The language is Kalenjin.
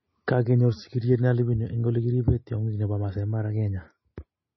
Kagenyor sigiriet ne albino eng ole kirepee tiongik nebo Maasai Mara Kenya